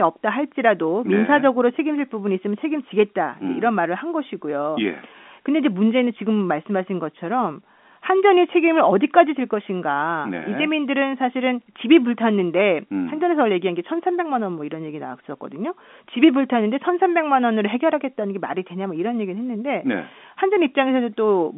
없다 할지라도 네. 민사적으로 네. 책임질 부분이 있으면 책임지겠다. 음. 이런 말을 한 것이고요. 예. 근데 이제 문제는 지금 말씀하신 것처럼 한전이 책임을 어디까지 질 것인가. 네. 이재민들은 사실은 집이 불탔는데 음. 한전에서 얘기한 게 1,300만 원 뭐 이런 얘기 나왔었거든요. 집이 불탔는데 1,300만 원으로 해결하겠다는 게 말이 되냐 뭐 이런 얘기는 했는데 네. 한전 입장에서는 또